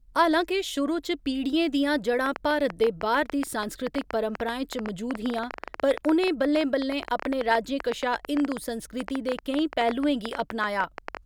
हालां के शुरू च पीढ़ियें दियां ज'ड़ां भारत दे बाह्‌‌र दी सांस्कृतक परंपराएं च मजूद हियां, पर उ'नें बल्लें बल्लें अपने राज्यें कशा हिंदू संस्कृति दे केईं पैह्‌लुएं गी अपनाया।